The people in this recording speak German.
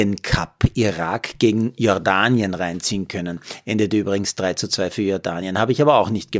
Cup Irak gegen Jordanien reinziehen können. Endete übrigens 3 zu 2 für Jordanien. Habe ich aber auch nicht